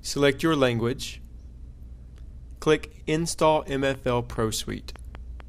Select your language click Install MFL Pro Suite.